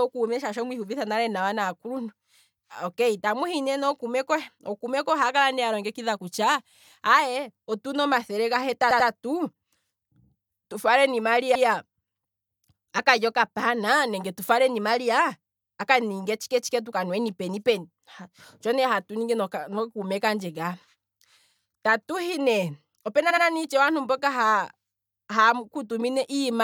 nookume shaashi omwiihuvitha nale nawa naakuluntu, okay, tamu nee nokuume kohe, ookume kohe ohaya kala ne ya longekidha kutya, aye otuna omathele gahetatu tu faleni maria akalye okapana nenge tu faleni maria akaninge tshike tshike tu kanweni peni peni, otsho ne hatu ningi nookume kandje ngaa, tatu hi ne, opena itshewe okuume kandje haya tumu iimaliwa,